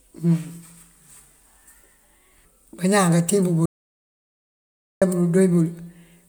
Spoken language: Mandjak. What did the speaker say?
bañaan katíb bul já bëdu de bul